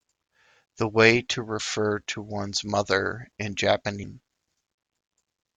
The way to refer to one's mother, in Japanese,